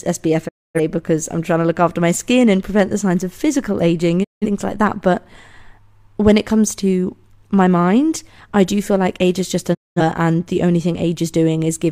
SPF day because I'm trying to look after my skin and prevent the signs of physical aging, you things like that. But when it comes to my mind, I do feel like age is just a number, and the only thing age is doing is